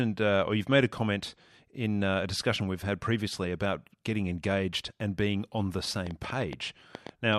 uh, or you've made a comment in uh, a discussion we've had previously about getting engaged and being on the same page. Now,